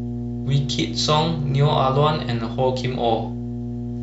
Wykidd Song Neo Ah Luan and Hor Kim Or